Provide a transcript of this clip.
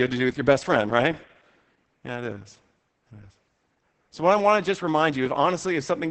to do with your best friend, right? Yeah, it is. It is. So, what I want to just remind you of, honestly, is something